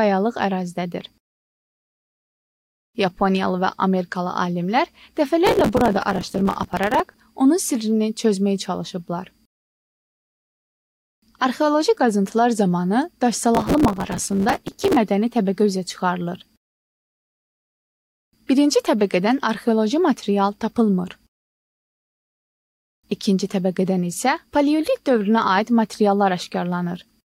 qayalıq ərazidədir. Yaponiyalı və Amerikalı alimlər dəfələrlə burada araşdırma apararaq onun sirrini çözməyə çalışıblar. Arxeoloji qazıntılar zamanı Daşsalahlı mağarasında iki mədəni təbəqə üzə çıxarılır. Birinci təbəqədən arxeoloji material tapılmır. İkinci təbəqədən isə paleolit dövrünə aid materiallar aşkarlanır.